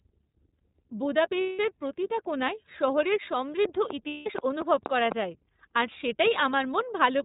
বুদাপেস্টের প্রতিটা কোণায় শহরের সমৃদ্ধ ইতিহাস অনুভব করা যায় আর সেটাই আমার মন ভালো